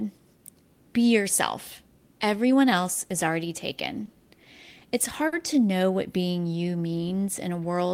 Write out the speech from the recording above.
Be yourself. Everyone else is already taken. It's hard to know what being you means in a world